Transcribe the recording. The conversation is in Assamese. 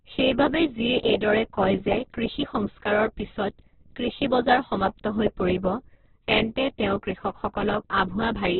সেইবাবে যিয়ে এইদৰে কয় যে কৃষি সংস্কাৰৰ পিছত কৃষি বজাৰ সমাপ্ত হৈ পৰিব, তেন্তে তেওঁ কৃষকসকলক আঁভুৱা ভাৰি